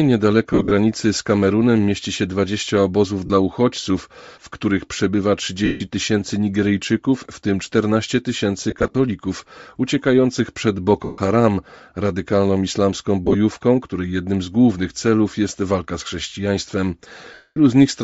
niedaleko granicy z Kamerunem, mieści się 20 obozów dla uchodźców, w których przebywa 30 tysięcy Nigeryjczyków, w tym 14 tysięcy katolików, uciekających przed Boko Haram, radykalną islamską bojówką, której jednym z głównych celów jest walka z chrześcijaństwem. Wielu z nich